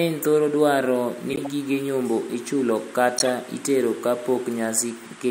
thoro dwaro ni gige nyombo ichulo kata itero ka pok nyasi keny